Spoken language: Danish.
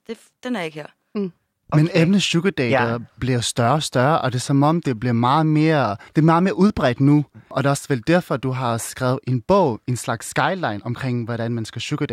Det, den er ikke her. Mm. Okay. Men emnet sugar ja. bliver større og større, og det er som om, det bliver meget mere, det er meget mere udbredt nu. Og det er også vel derfor, du har skrevet en bog, en slags skyline omkring, hvordan man skal sugar